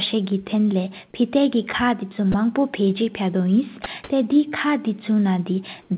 ཟོ་སའི་དེད་ལས་ཁག་དི་ཆུ་མང་པོ། ཕེ་ཟ་ཕ་དོ་ཡིནས་ཐེ་དེ་ཁག་དི་ཆུ་ན་དི།